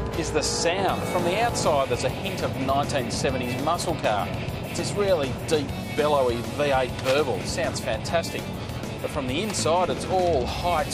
is the sound. From the outside, there's a hint of 1970s muscle car. It's this really deep, bellowy V8 verbal. sounds fantastic. But from the inside, it's all high